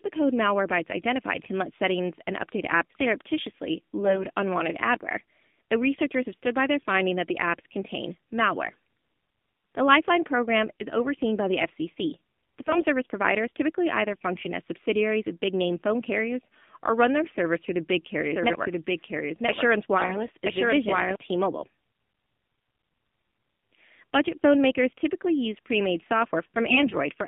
the code Malwarebytes identified can let settings and update apps surreptitiously load unwanted adware, the researchers have stood by their finding that the apps contain malware. The Lifeline program is overseen by the FCC. The phone service providers typically either function as subsidiaries of big name phone carriers or run their servers through the big carriers' networks. Assurance Wireless is a division of T Mobile. Budget phone makers typically use pre made software from Android for